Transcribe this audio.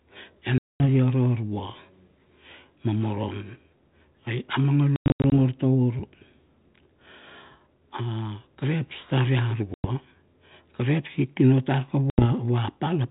enana iararvua ma morom ai amanga longo longor taur a urep tar yar vua reps ikino tar ka vua pal ap